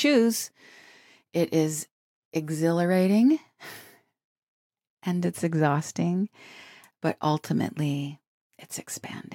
choose, it is exhilarating and it's exhausting, but ultimately it's expanding.